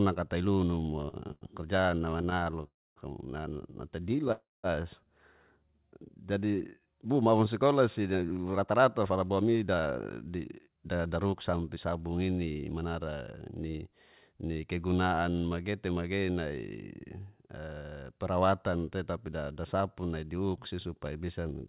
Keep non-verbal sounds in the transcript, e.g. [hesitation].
sonak ata ilu numu kurja nama na loka natadilas dadi buh mafun sikola si rata rata falabon'i [hesitation] druk sampi sabungi ni manara [hesitation] ni kegunaan megete magei nai [hesitation] nai perawatan te tapi dasapu nai di uksi supai bisa